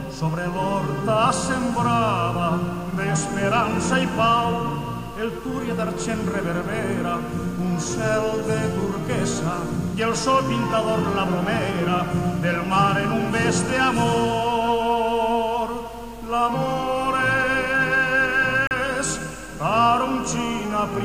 So lloror ta sembrava l'esperança i pau. el turia d'argent reverbera, un cel de turquesa y el sol pintador la bromera del mar en un vest de amor. L'amor és taronxina